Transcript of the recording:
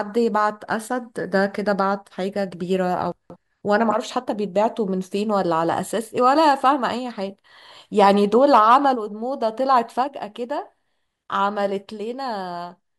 يبعت اسد ده كده بعت حاجة كبيرة او وانا معرفش حتى بيتبعتوا من فين ولا على اساس ايه ولا فاهمة اي حاجة يعني دول عملوا موضة طلعت فجأة كده عملت لنا